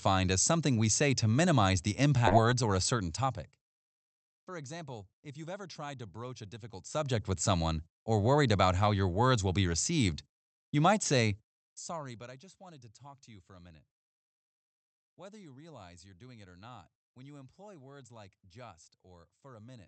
defined as something we say to minimize the impact words or a certain topic. For example, if you've ever tried to broach a difficult subject with someone or worried about how your words will be received, you might say, Sorry, but I just wanted to talk to you for a minute. Whether you realize you're doing it or not, when you employ words like just or for a minute,